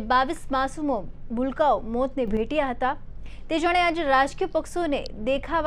બાવીસ માસુમો ભૂલકાઓ મોતને ભેટ્યા હતા તે જાણે આજે રાજકીય પક્ષોને દેખાવા